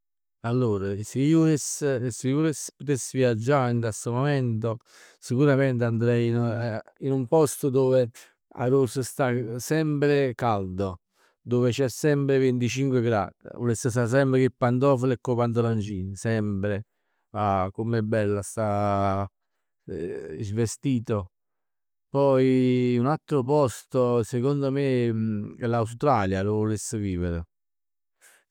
Allor, se ij vuless, se ij vuless, putess viaggià dint a stu mumento, sicuramente andrei in un posto dove, arò s' sta sempre caldo. Dove c'è sempre venticinque gradi. Vuless sta sempre cu 'e pantofole e cu 'o pantaloncin, sempre. Ahh comm'è bell a stà svestito. Poi un altro posto secondo me è l'Australia arò vuless vivere.